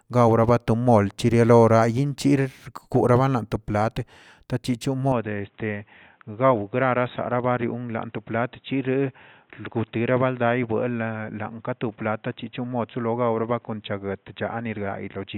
gawra batom gulchiera gora guinchir rkora banato platə tachichon mode gaw graras sarabarioꞌ lant to platchre kutirabald eybuenla lankato plat chichomotso logaoro ban kochag de chane rgay